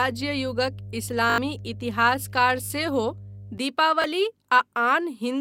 युगक इस्लामी इतिहासकार सेहो दीपावली आ आन हिन्दू